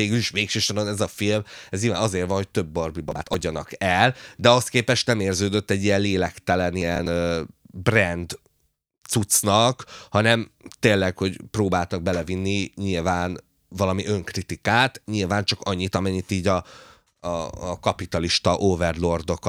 végül is végsősoron ez a film, ez nyilván azért van, hogy több Barbie babát adjanak el, de azt képest nem érződött egy ilyen lélektelen, ilyen brand cuccnak, hanem tényleg, hogy próbáltak belevinni nyilván valami önkritikát, nyilván csak annyit, amennyit így a a, a kapitalista overlordok